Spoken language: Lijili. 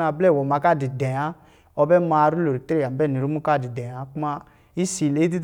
dɛ̄ wa, ɔ bɛ maa rulo ritre an bɛ ni rumu kɔ̄ a dɔ̄ dɛ̄ kuma isa ilɛ ididrɛ